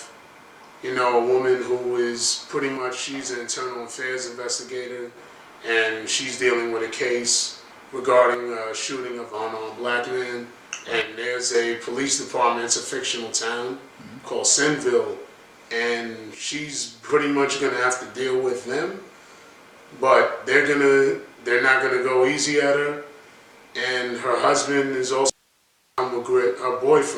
you know, a woman who is pretty much, she's an internal affairs investigator and she's dealing with a case regarding a shooting of an unarmed black man. And there's a police department, it's a fictional town mm-hmm. called Sinville, and she's pretty much going to have to deal with them. But they're gonna, they're not gonna go easy at her and her husband is also come with grip, her boyfriend